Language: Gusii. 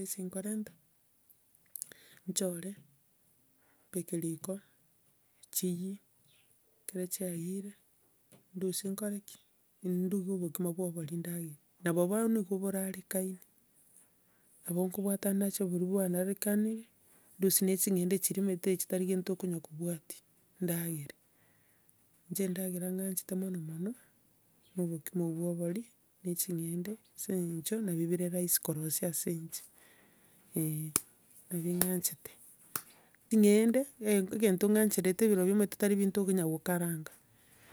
echi nkorenta, nchore, mbeke riko chiyie, ekero chiayire, ndusie nkore ki? Nduge obokima bwa obori ndagere. Nabo bono iga borarekaine, nabo nkobwata nache boria bwanarekanirie, ndusie na eching'ende chiria, omanyete chitari gento okonya kobwati, ndagere. Inche endagera ng'anchete mono mono, na obokima bwa obori na ching'ende ase eng'encho nabio bire rahisi korosia ase nche eh,. Nabi ng'anchete. Ching'ende, egento ng'ancherete, birobio omanyete tari ebinto okonya kokaranga.